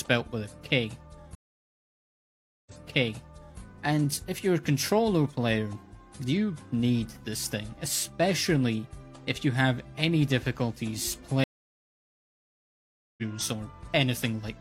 spelt with a K. And if you're a controller player, you need this thing, especially if you have any difficulties playing issues or anything like